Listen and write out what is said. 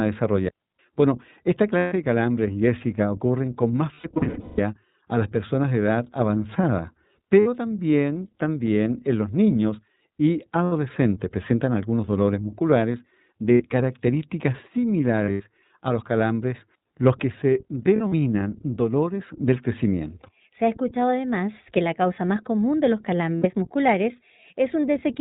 desarrollar. Bueno, esta clase de calambres, Jessica, ocurren con más frecuencia a las personas de edad avanzada, pero también, también en los niños y adolescentes presentan algunos dolores musculares de características similares a los calambres los que se denominan dolores del crecimiento. Se ha escuchado además que la causa más común de los calambres musculares es un